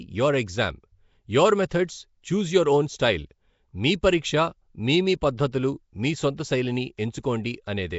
Your exam, your methods choose your own style, మీ పరీక్ష్, మీ మీ పద్ధతులు మీ సొంత శైలి ని ఎంచుకోండి అనేదే.